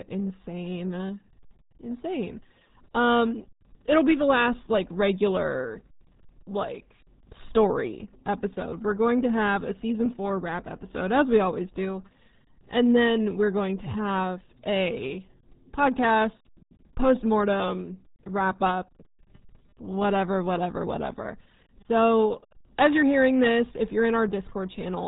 insane, insane. Um, it'll be the last like regular like story episode. We're going to have a season 4 wrap episode as we always do. And then we're going to have a podcast post-mortem wrap up whatever whatever whatever. So as you're hearing this, if you're in our Discord channel,